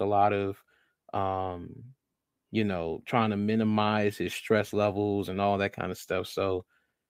a lot of um, you know, trying to minimize his stress levels and all that kind of stuff. So